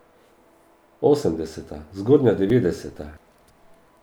Osemdeseta, zgodnja devetdeseta.